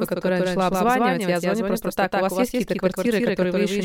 агентство, которое я начала обзванивать. Я звоню просто так, у вас есть какие-то квартиры, которые вы